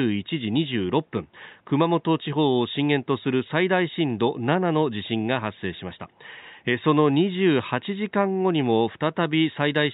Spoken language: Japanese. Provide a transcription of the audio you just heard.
21時26分熊本地方を震源とする最大震度7の地震が発生しました、えー、その28時間後にも再び最大